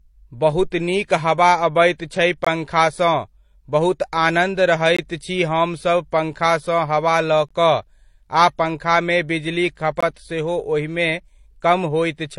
बहुत नीक हवा अबैत छै पङ्खासँ, बहुत आनन्द रहैत छी हमसब पङ्खासँ हवा लऽ कऽ आ पङ्खामे बिजलीक खपत सेहो ओहिमे कम होइत